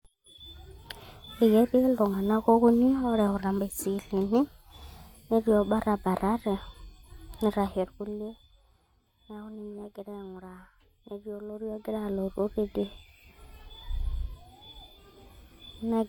eketii iltunganak okuni ooreuta ibaisikilini, netii obo otabatate, neitashe irkulie, neeku ninye egirae aing'uraa, netii olori ogira alotu teidie,